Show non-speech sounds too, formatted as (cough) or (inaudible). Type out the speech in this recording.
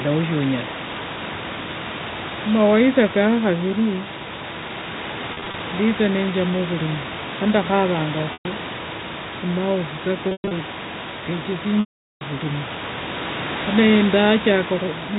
shumao shonyala, ni mawaidha kakhaviri ninditha nimanya khurima (unintelligible) ndekeshingia ovurimi